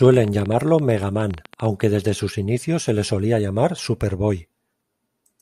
Suelen llamarlo ‹Megaman›, aunque desde sus inicios se le solía llamar ‹Superboy›.